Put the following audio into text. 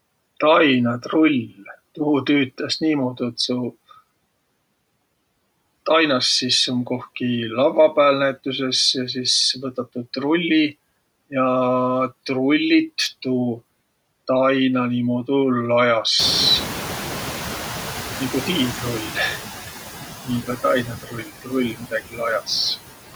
Tainatrull, tuu tüütäs niimuudu, et su tainas sis um kohki lavva pääl näütüses ja sis võtat tuu trulli ja trullit tuu taina niimuudu lajas. Nigu tiitrull nii ka tainatrull, trull midägi lajas.